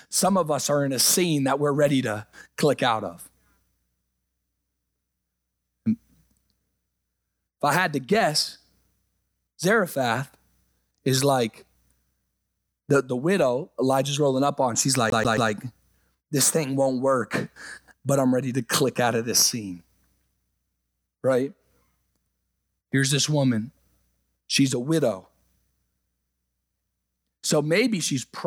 some of us are in a scene that we're ready to click out of. If I had to guess, Zarephath is like the, the widow Elijah's rolling up on. She's like, this thing won't work, but I'm ready to click out of this scene. Right? Here's this woman. She's a widow. So maybe she's